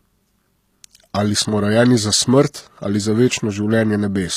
Ali smo rojeni za smrt ali za večno življenje nebes?